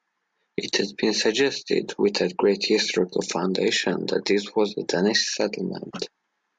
It has been suggested, without great historical foundation, that this was a Danish settlement.